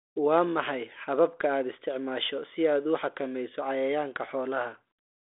Waa maxay hababka aad isticmaasho si aad u xakamayso cayayaanka xoolaha?